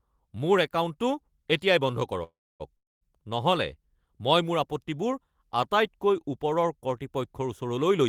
মোৰ একাউণ্টটো এতিয়াই বন্ধ কৰক, নহ'লে মই মোৰ আপত্তিবোৰ আটাইতকৈ ওপৰৰ কৰ্তৃপক্ষৰ ওচৰলৈ লৈ